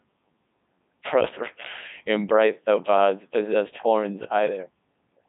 embrithopods possessed horns, either.